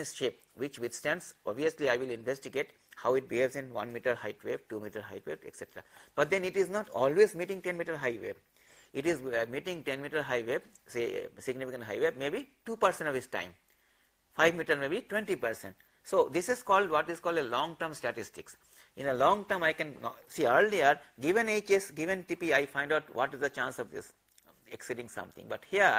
a shape which withstands, obviously I will investigate how it behaves in 1 meter height wave, 2 meter height wave, etc. But then it is not always meeting 10 meter high wave. It is uh, meeting 10 meter high wave, say uh, significant high wave, maybe 2 percent of its time, 5 meter maybe 20 percent. So, this is called what is called a long term statistics. In a long term, I can see earlier given HS, given TP, I find out what is the chance of this exceeding something. But here,